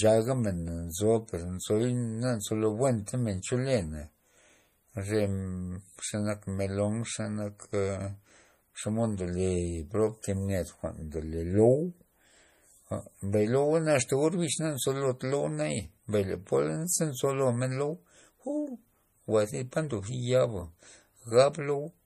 nchagamen nzo per nzoy na nzolo buenta men chele re xenak re melon xenaka xomod ndole prob thin ned jwa'n ndole lo'u jwa'n mbay lo'una re or bix na nzo lot jwa'n ndole lo'u naya mbay le pola za nzolomen lo'u uu ga po ndob thi ya ba gab lo'u